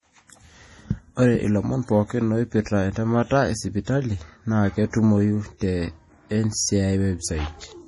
ore ilomon pooki opirta entemata esipitali na ketumoyu te NCI website.